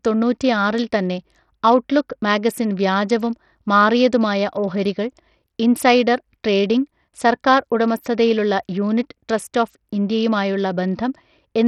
തന്നെ, Outlook magazine വ്യാജവും മാറിയതുമായ ഓഹരികൾ, ഇൻസൈഡർ ട്രേഡിംഗ്, സർക്കാർ ഉടമസ്ഥതയിലുള്ള യൂണിറ്റ് ട്രസ്റ്റ് ഓഫ് ഇന്ത്യയുമായുള്ള ബന്ധം